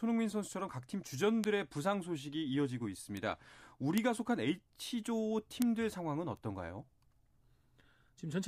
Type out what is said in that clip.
손흥민 선수처럼 각 팀 주전들의 부상 소식이 이어지고 있습니다. 우리가 속한 H조 팀들 상황은 어떤가요? 지금